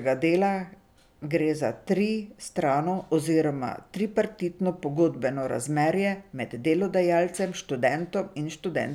dela gre za tristrano oziroma tripartitno pogodbeno razmerje med delodajalcem, študentom in študentskim